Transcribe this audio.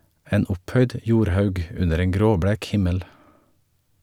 En opphøyd jordhaug under en gråblek himmel.